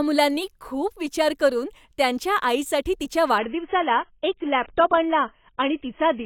मुलांनी खूप विचार करून त्यांच्या आईसाठी तिच्या वाढदिवसाला एक लॅपटॉप आणला आणि तिचा